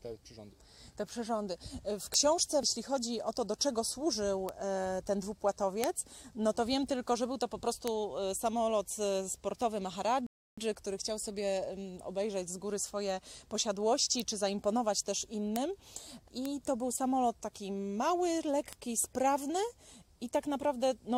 te przyrządy. Te przyrządy. W książce, jeśli chodzi chodzi o to, do czego służył e, ten dwupłatowiec, no to wiem tylko, że był to po prostu e, samolot e, sportowy Maharadży, który chciał sobie mm, obejrzeć z góry swoje posiadłości, czy zaimponować też innym. I to był samolot taki mały, lekki, sprawny i tak naprawdę no,